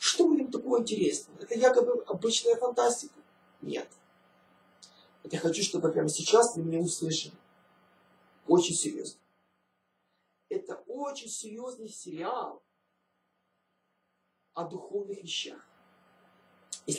Что будет этом такого интересного? Это якобы обычная фантастика. Нет. я хочу, чтобы прямо сейчас вы меня услышали. Очень серьезно. Это очень серьезный сериал о духовных вещах. Если